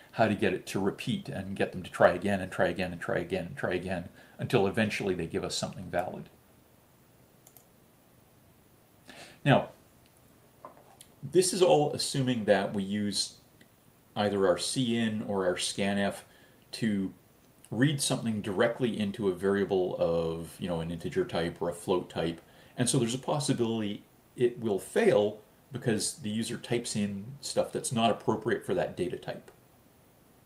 how to get it to repeat and get them to try again and try again and try again and try again until eventually they give us something valid. Now, this is all assuming that we use either our cin or our scanf to read something directly into a variable of, you know, an integer type or a float type. And so there's a possibility it will fail because the user types in stuff that's not appropriate for that data type.